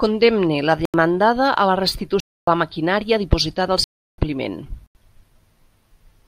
Condemne la demandada a la restitució la maquinària dipositada al establiment.